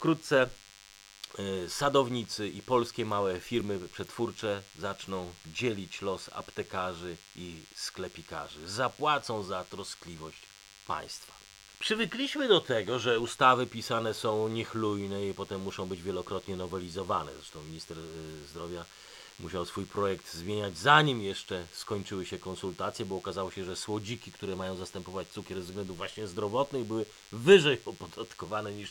wkrótce y, sadownicy i polskie małe firmy przetwórcze zaczną dzielić los aptekarzy i sklepikarzy. Zapłacą za troskliwość państwa. Przywykliśmy do tego, że ustawy pisane są niechlujne i potem muszą być wielokrotnie nowelizowane. Zresztą minister e, zdrowia musiał swój projekt zmieniać, zanim jeszcze skończyły się konsultacje, bo okazało się, że słodziki, które mają zastępować cukier ze względów właśnie zdrowotnych, były wyżej opodatkowane niż